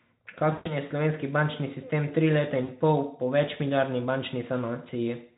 Kakšen je slovenski bančni sistem tri leta pol po večmilijardni bančni sanaciji?